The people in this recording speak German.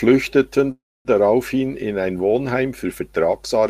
flüchteten daraufhin in ein Wohnheim für Vertragsarbeiter.